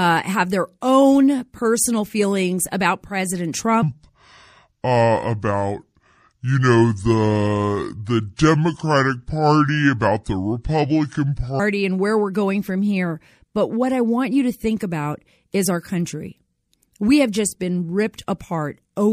uh, have their own personal feelings about President Trump, uh, about you know the the Democratic Party, about the Republican Party, and where we're going from here. But what I want you to think about is our country. We have just been ripped apart